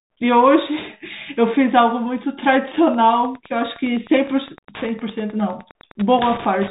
E hoje eu fiz algo muito tradicional que eu acho que cem por cento cem por cento não. Boa parte